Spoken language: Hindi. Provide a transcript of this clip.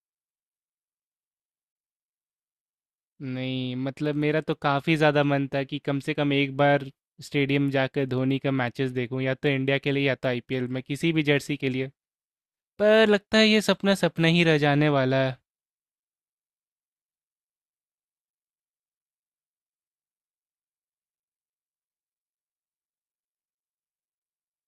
नहीं मतलब मेरा तो काफ़ी ज़्यादा मन था कि कम से कम एक बार स्टेडियम जाकर धोनी का मैचेस देखूं या तो इंडिया के लिए या तो आईपीएल में किसी भी जर्सी के लिए पर लगता है ये सपना सपना ही रह जाने वाला है